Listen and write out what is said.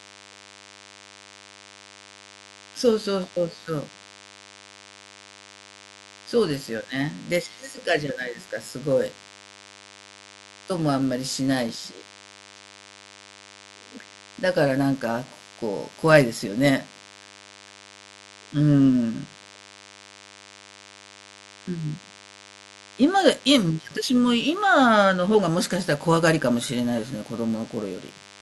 そうそうそうそう。そうですよね。で、静かじゃないですか、すごい。音もあんまりしないし。だからなんか、こう、怖いですよね。うん。うん今が、い私も今の方がもしかしたら怖がりかもしれないですね、子供の頃より。